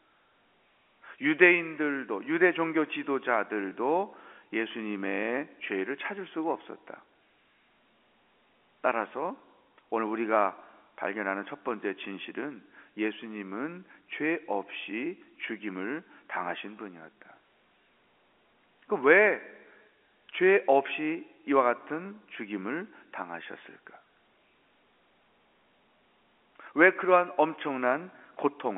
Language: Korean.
유대인들도 유대 종교 지도자들도 예수님의 죄를 찾을 수가 없었다. 따라서 오늘 우리가 발견하는 첫 번째 진실은 예수님은 죄 없이 죽임을 당하신 분이었다. 그왜 죄 없이 이와 같은 죽임을 당하셨을까? 왜 그러한 엄청난 고통을,